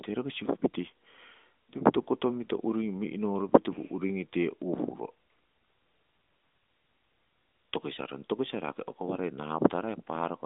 roki sihupiton. Sihupito koto mito uringi mi'norupitiku, uringite uhuro tokisarong, tokisaro ukowareino hapatoro aii parukaro